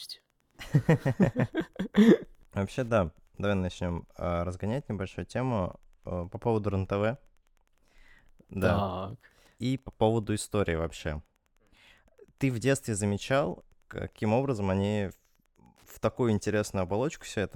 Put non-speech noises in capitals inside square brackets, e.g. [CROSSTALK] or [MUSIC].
[LAUGHS] Вообще, да. Давай начнем а, разгонять небольшую тему а, по поводу РНТВ. Да. Так. И по поводу истории вообще. Ты в детстве замечал, каким образом они в такую интересную оболочку все это